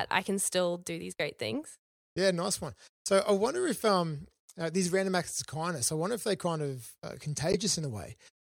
I can still do these great things. Yeah, nice one. So I wonder if um uh, these random acts of kindness, I wonder if they're kind of uh, contagious in a way.